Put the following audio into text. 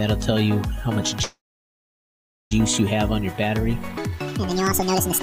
That'll tell you how much juice you have on your battery. And then you'll also notice in the